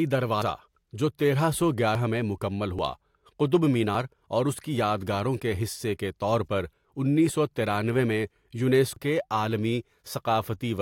دروازه، جو تیرہ سو گیارہ میں مکمل ہوا، قطب مینار اور اس کی یادگاروں کے حصے کے طور پر انیس سو ترانوے میں یونیسکو کے عالمی ثقافتی